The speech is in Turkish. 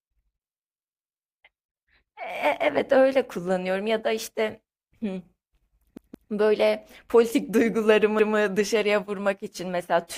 e- e, Evet öyle kullanıyorum ya da işte hı, Böyle politik duygularımı dışarıya vurmak için mesela